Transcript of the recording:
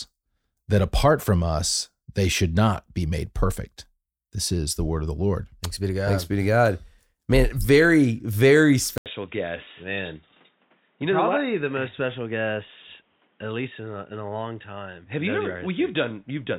that apart from us, they should not be made perfect. This is the word of the Lord. Thanks be to God. Thanks be to God. Man, very, very special guest. Man. You know, probably the, la- the most special guest at least in a, in a long time. Have you ever? Well, you've done you've done